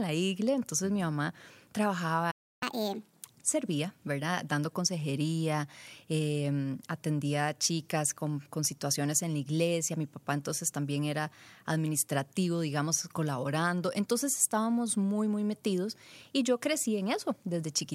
la iglesia. entonces mi mamá trabajaba, eh, servía, ¿verdad? Dando consejería, em, atendía a chicas con, situaciones en la iglesia. Mi papá entonces también era administrativo, digamos, colaborando. Entonces estábamos muy, muy metidos y yo crecí en eso desde